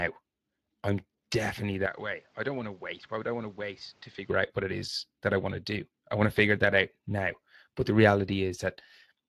I'm definitely that way. I don't want to wait. Why would I want to wait to figure out what it is that I want to do? I want to figure that out now. But the reality is that